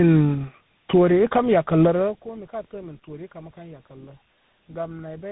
toore i kam yakəl lə rəə', ko mika təə min toore i kamə kan yakələ. Gam nar bay